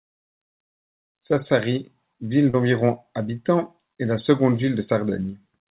Sassari, ville d’environ habitants, est la seconde ville de Sardaigne.